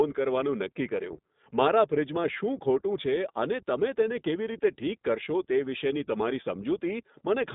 Phone કરવાનું નક્કી કર્યું. મારા ફ્રિજમાં શું ખોટું છે અને તમે તેને કેવી રીતે ઠીક કરશો તે વિશેની તમારી સમજૂતી મને